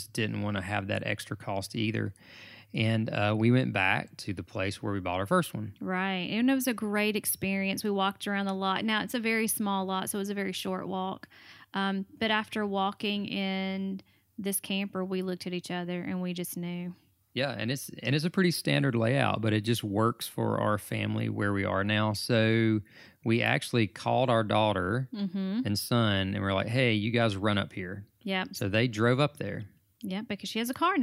didn't want to have that extra cost either. And uh, we went back to the place where we bought our first one. Right. And it was a great experience. We walked around the lot. Now, it's a very small lot, so it was a very short walk. Um, but after walking in this camper, we looked at each other and we just knew yeah, and it's and it's a pretty standard layout, but it just works for our family where we are now. So we actually called our daughter mm-hmm. and son, and we are like, "Hey, you guys run up here." Yep. So they drove up there. Yeah, because she has a car